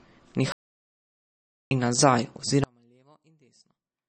Nihalo in nazaj oziroma levo in desno.